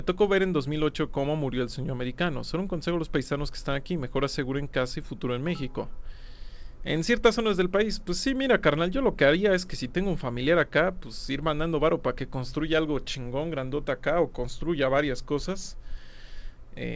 tocó ver en 2008 cómo murió el sueño americano. Solo un consejo a los paisanos que están aquí, mejor aseguren casa y futuro en México en ciertas zonas del país. Pues sí, mira, carnal, yo lo que haría es que si tengo un familiar acá, pues ir mandando varo para que construya algo chingón, grandota acá o construya varias cosas. Eh,